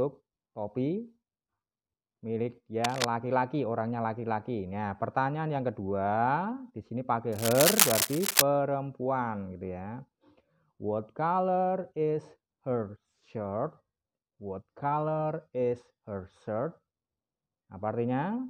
topi milik ya laki-laki, orangnya laki-laki. Nah, pertanyaan yang kedua, di sini pakai her berarti perempuan gitu ya. What color is her shirt? What color is her shirt? Apa artinya?